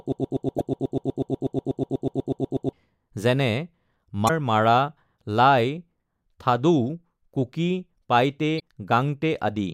যেনে, মাৰা, লাই, থাদোউ-কুকি, পাইটে, গাংতে আদি।